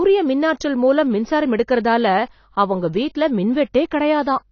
சூரிய மின் ஆற்றல் மூலம் மின்சாரம் எடுக்கறதால அவங்க வீட்ல மின்வெட்டே கிடையாதாம்.